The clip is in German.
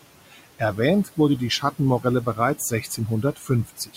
wird. Erwähnt wurde die Schattenmorelle bereits 1650.